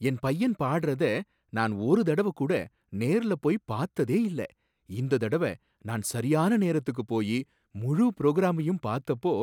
என் பையன் பாடறத நான் ஒருதடவ கூட நேர்ல போய் பத்ததே இல்ல, இந்ததடவ நான் சரியான நேரத்துக்கு போயி முழு புரோகிராமையும் பாத்தப்போ